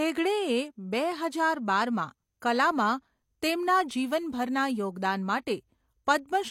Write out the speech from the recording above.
હેગડેએ બે હજાર બારમાં કલામાં તેમના જીવનભરના યોગદાન માટે પદ્મશ્રી